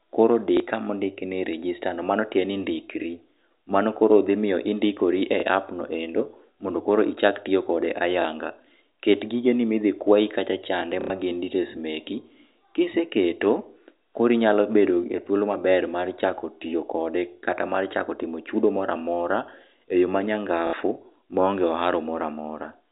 koro di kama ondik ni register no mano tiende ni ndikri mano koro dhi miyo indikori e app no endo mondo koro ichak tiyo kode ayanga ,ket gige ni ma idhi kwayi kacha chande ma gin details meki ,kise keto koro inyalo bedo gi thuolo maber mar tiyo kode kata mar chako timo chudo moro amora eyo manyangafu ma onge oharo moro amora.